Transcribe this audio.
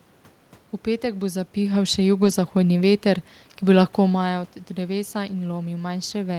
V petek bo zapihal še jugozahodni veter, ki bo lahko majal drevesa in lomil manjše